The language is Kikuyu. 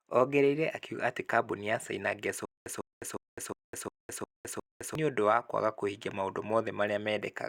Ongereire akiuga atĩ kambuni ya China Gezhouba nĩ ũndũ wa kwaga kũhingia maũndũ moothe marĩa mendekaga.